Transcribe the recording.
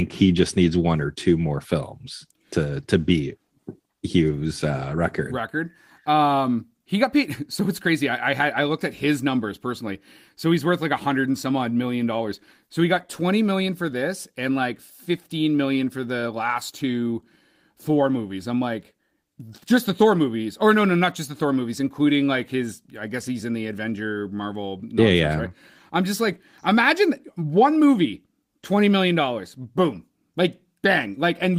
he just needs one or two more films to to beat Hugh's uh, record. Record. Um he got paid. So it's crazy. I, I, had, I looked at his numbers personally. So he's worth like a hundred and some odd million dollars. So he got twenty million for this and like fifteen million for the last two Thor movies. I'm like, just the Thor movies, or no, no, not just the Thor movies, including like his. I guess he's in the Avenger Marvel. yeah, yeah. Right? I'm just like, imagine one movie, twenty million dollars, boom, like bang, like, and